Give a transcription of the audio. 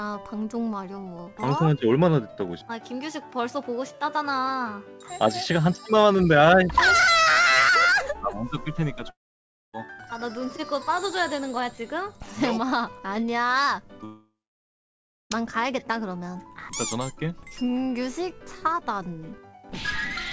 나 방송 마련 뭐. 방송한 지 얼마나 됐다고? 아 김규식 벌써 보고 싶다잖아. 아직 시간 한참 남았는데. 아이. 먼저 끌 테니까 좀 아, 나 눈치껏 빠져줘야 되는 거야, 지금? 제마 어. 아니야 난 가야겠다 그러면 이따 전화할게. 김규식 차단